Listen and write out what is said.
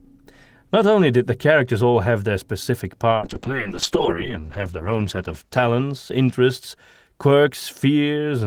Not only did the characters all have their specific part to play in the story and have their own set of talents, interests, quirks, fears,